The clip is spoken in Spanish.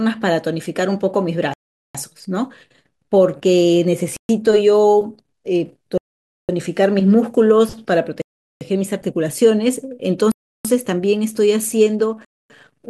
para tonificar un poco mis brazos, ¿no? porque necesito yo eh, tonificar mis músculos para proteger mis articulaciones. Entonces también estoy haciendo